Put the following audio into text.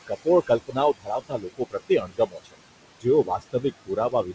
કપોળ કલ્પનાઓ ધરાવતા લોકો પ્રત્યે અણગમો છે, જેઓ વાસ્તવિક પુરાવા વિના